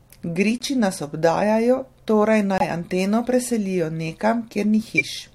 Griči nas obdajajo, torej naj anteno preselijo nekam, kjer ni hiš.